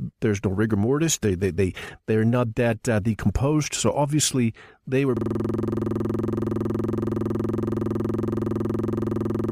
there's no rigor mortis. They they they they're not that uh, decomposed. So obviously they were